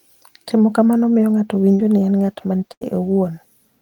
Timo kamano miyo ng'ato winjo ni en ng'at mantie owuon.